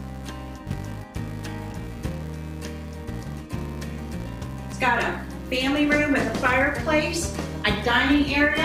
It's got a family room with a fireplace, a dining area.